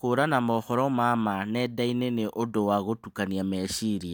gũkũrana mohoro ma maa nendainĩ nĩ ũndũ wa gũtukania meciria